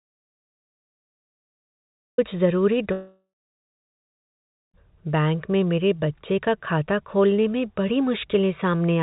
कुछ जरूरी बैंक में मेरे बच्चे का खाता खोलने में बड़ी मुश्किलें सामने